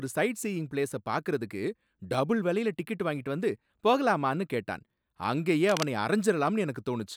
ஒரு sightseeing place பாக்குறதுக்கு double வலைல டிக்கெட் வாங்கிட்டு வந்து 'போகலாமா?'ன்னு கேட்டான், அங்கயே அவனை அறைஞ்சரலாம்னு எனக்குத் தோனுச்சு.